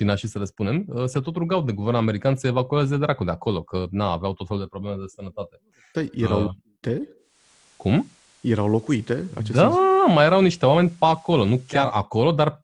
și să le spunem, uh, se tot rugau de guvern american să evacueze dracu de acolo, că na, aveau tot felul de probleme de sănătate. Păi erau uh, te? Cum? Erau locuite? Acest da, sens? mai erau niște oameni pe acolo, nu chiar acolo, dar